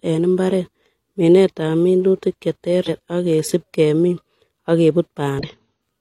en mbar, minetab minutik cheterter ak kesib kemin ak kebut bandek.